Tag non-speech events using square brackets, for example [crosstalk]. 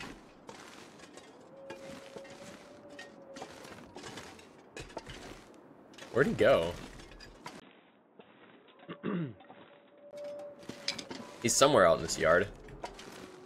Where'd he go? [clears throat] He's somewhere out in this yard.